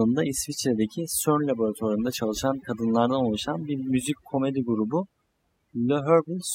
yılında İsviçre'deki CERN laboratuvarında çalışan kadınlardan oluşan bir müzik komedi grubu Le Herbal